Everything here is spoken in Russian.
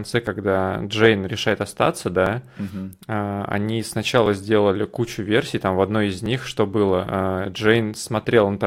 конце, когда Джейн решает остаться, да, угу. они сначала сделали кучу версий, там в одной из них что было, а, Джейн смотрел на